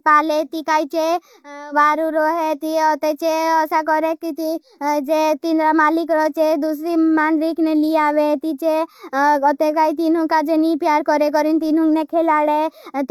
पाले ती काईचे वारु रहे ती। अते चे असा करे की ती जे तींड्रा मालिक रो। चे दूसरी मान्ड्रीक ने लियावे ती चे अते काई तीनों का जे नी प्यार करे करें। तीनों ने खेलाडे